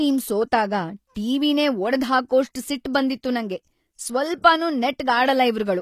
Team ಸೋತಾಗ ಟಿ.ವಿ.ನೇ ಒಡ್ದ್‌ ಹಾಕೋಷ್ಟ್‌ ಸಿಟ್ಟ್‌ ಬಂದಿತ್ತು ನಂಗೆ, ಸ್ವಲ್ಪನೂ ನೆಟ್ಗ್‌ ಆಡಲ್ಲ ಇವ್ರ್‌ಗಳು.